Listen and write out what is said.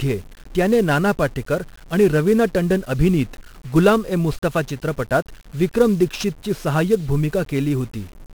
त्याने नाना पाटेकर आणि रवीना टंडन अभिनीत गुलाम ए मुस्तफा चित्रपटात विक्रम दीक्षितची सहाय्यक भूमिका केली होती.